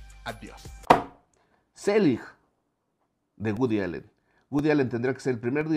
Adiós. Selig, de Woody Allen. Woody Allen tendría que ser el primer